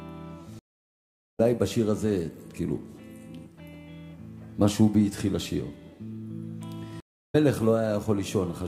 אולי בשיר הזה, כאילו, משהו בי התחיל לשיר. המלך לא היה יכול לישון,